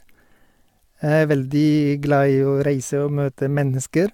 Jeg er veldig glad i å reise og møte mennesker.